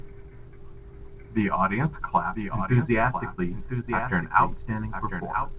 The audience clapped enthusiastically after an outstanding performance.